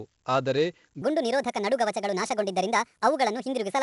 ಆದರೆ ಗುಂಡು ನಿರೋಧಕ ನಡುಗವಚಗಳು ನಾಶಗೊಂಡಿದ್ದರಿಂದ ಅವುಗಳನ್ನು ಹಿಂದಿರುಗಿಸಲಾಗಲಿಲ್ಲ.